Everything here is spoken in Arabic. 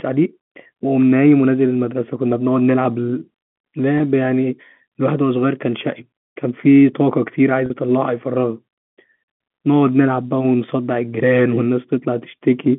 دي واقوم نايم ونازل المدرسه كنا بنقعد نلعب ال- لعب يعني الواحد وهو صغير كان شقي كان في طاقه كتير عايز يطلعها يفرغها نقعد نلعب بقى ونصدع الجيران والناس تطلع تشتكي